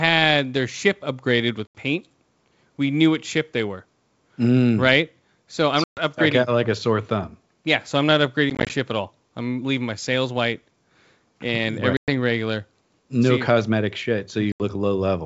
had their ship upgraded with paint, we knew what ship they were. Mm. Right? So I'm not upgrading. I got like a sore thumb. Yeah, so I'm not upgrading my ship at all. I'm leaving my sails white and right. everything regular. No so cosmetic shit, so you look low level.